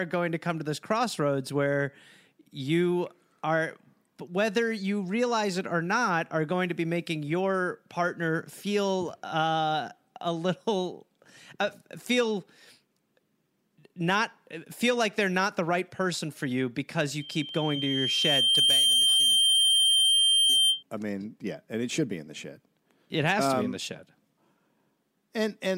going to come to this crossroads where you are whether you realize it or not are going to be making your partner feel uh, a little uh, feel not feel like they're not the right person for you because you keep going to your shed to bang a machine. Yeah, I mean, yeah, and it should be in the shed. It has um, to be in um, the shed. And and